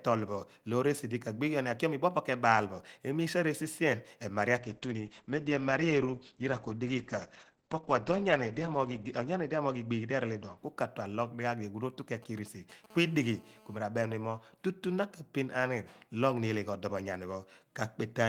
ketool bo loor esi di ka ghighuan ni akiom ioe idue pho opo kebaal bo eni sien emaaria ke tueni etuu mem di emaria eru yira kodi ighi bikha opoh kọ dọ onyani di onyani di amoogh igbiighi dierool idpho ku katue aloogh dighaag di eghuun otu ke ki risighi ku idighi ku mi rabeemni mo tutu na ka pin aniir loogh ni eeliegh odo pho onyani pho kapetaan